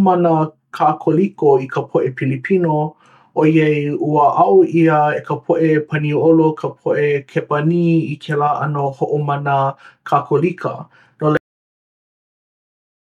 hoʻomana kākolika i ka poʻe pilipino ʻoiai ua aʻo ʻia e ka poʻe paniolo, ka poʻe kepania i kēlā ʻano hoʻomana kākolika. no